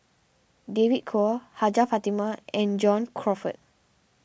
David Kwo Hajjah Fatimah and John Crawfurd